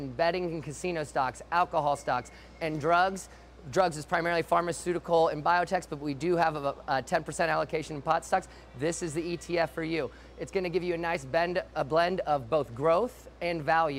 in betting and casino stocks, alcohol stocks, and drugs, drugs is primarily pharmaceutical and biotechs, but we do have a 10% allocation in pot stocks. This is the ETF for you. It's going to give you a nice bend, a blend of both growth and value.